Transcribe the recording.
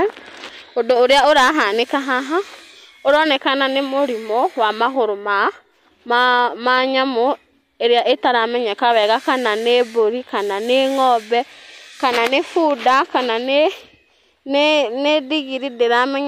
ũndũ ũrĩa ũrahanĩka haha ũronekana nĩ mũrimũ wa magũrũ ma nyamũ iria ĩtaramenyeka wega kana nĩ mbũri, kana nĩ ngombe, kana nĩ bunda, kana nĩ ndigiri ndĩramenyeka